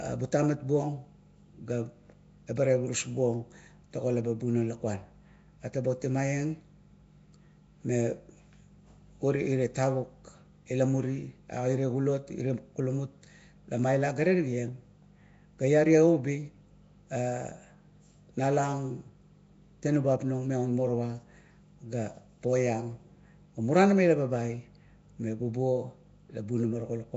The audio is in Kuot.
butamat buong ga eba tevurus buong, tago la ba bunang lakuan. Atabo temaieng me ure tavuk ila muru aire kulot o kulamut lama ila ga terigieng, ga iareo ubi, a nalang tenubap nung me aun morowa, ga poiang ga muranama ila babai, me bubuo la bunama, tago lukuan